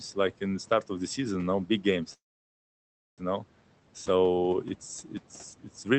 like in the start of the season you big games you know so it's it's it's really